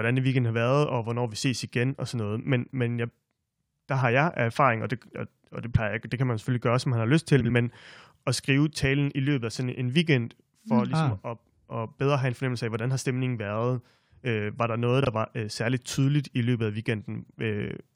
hvordan weekenden har været, og hvornår vi ses igen, og sådan noget. Men, men jeg, der har jeg erfaring, og det, og, og det plejer jeg, det kan man selvfølgelig gøre, som man har lyst til, men at skrive talen i løbet af sådan en weekend, for mm. ligesom ah. at, at bedre have en fornemmelse af, hvordan har stemningen været, øh, var der noget, der var øh, særligt tydeligt i løbet af weekenden, øh,